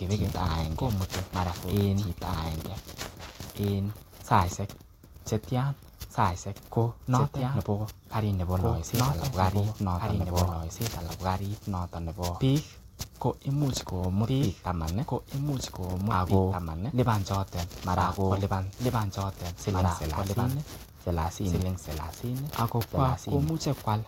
pikpikit komuti mara ot chito agenge en saishek che tyan konotet ko karit nebo looiset anan ko karit noton nebo biik ko imuch komut biik taman ago kolipan chotet mara kolipan siling salasini